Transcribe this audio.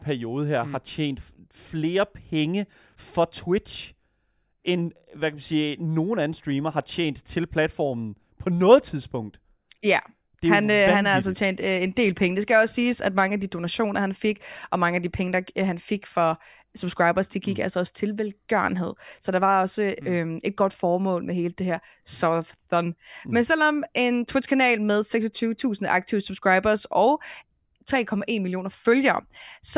periode her mm. har tjent flere penge for Twitch, end, hvad kan man sige, nogen anden streamer har tjent til platformen på noget tidspunkt. Ja det er han, øh, han har altså tjent øh, en del penge. Det skal også siges, at mange af de donationer, han fik, og mange af de penge, der, øh, han fik for subscribers, de gik mm. altså også til velgørenhed. Så der var også mm. øh, mm. et godt formål med hele det her Southern. Mm. Men selvom en Twitch-kanal med 26.000 aktive subscribers og 3,1 millioner følgere, så